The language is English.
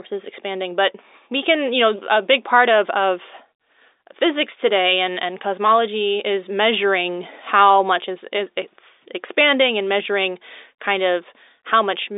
is expanding. But we can, you know, a big part of of physics today and, and cosmology is measuring how much is, is it's expanding and measuring kind of how much